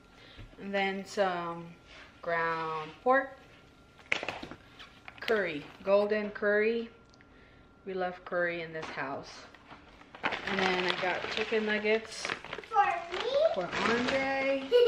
And then some ground pork, curry, golden curry. We love curry in this house. And then I got chicken nuggets for, me. for Andre.